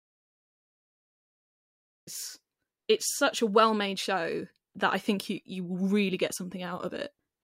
is it's such a well-made show that I think you you will really get something out of it.